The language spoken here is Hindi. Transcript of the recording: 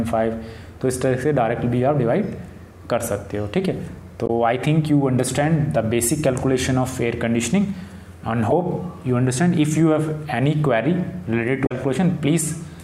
फाइव तो इस तरह से डायरेक्ट भी आप डिवाइड कर सकते हो ठीक है तो I think you understand the basic calculation of air conditioning and hope you understand if you have any query related calculation please